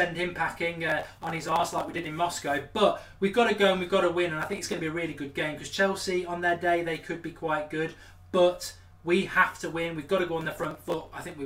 him packing uh, on his arse like we did in Moscow. But we've got to go and we've got to win, and I think it's going to be a really good game because Chelsea on their day they could be quite good, but we have to win. We've got to go on the front foot. I think we